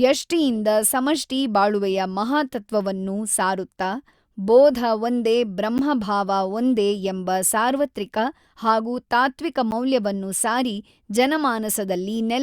ವ್ಯಷ್ಟಿಯಿಂದ ಸಮಷ್ಟಿ ಬಾಳುವೆಯ ಮಹಾತತ್ತ್ವವನ್ನು ಸಾರುತ್ತ ಬೋಧ ಒಂದೇ ಬ್ರಹ್ಮಭಾವ ಒಂದೇ ಎಂಬ ಸಾರ್ವತ್ರಿಕ ಹಾಗೂ ತಾತ್ತ್ವಿಕ ಮೌಲ್ಯವನ್ನು ಸಾರಿ ಜನಮಾನಸದಲ್ಲಿ